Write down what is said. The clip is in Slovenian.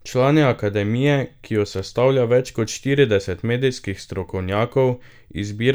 Člani Akademije, ki jo sestavlja več kot štirideset medijskih strokovnjakov, izbirajo